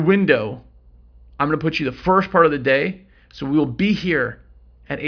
window, I'm going to put you the first part of the day. So we will be here at